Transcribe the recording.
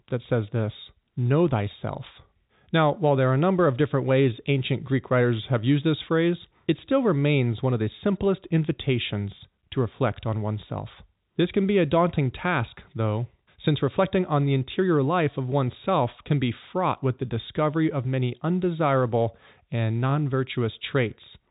that says this Know thyself. Now, while there are a number of different ways ancient Greek writers have used this phrase, it still remains one of the simplest invitations to reflect on oneself. This can be a daunting task, though, since reflecting on the interior life of oneself can be fraught with the discovery of many undesirable and non virtuous traits